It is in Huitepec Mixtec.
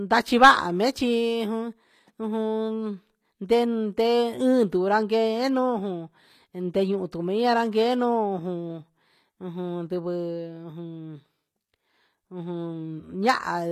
ndachi va'a mechí jun, nden nden uun ndurnake'eno jun ndeyu tuu nuu ñanrakeno jun, ujun nduvuu ujun, ujun ña'á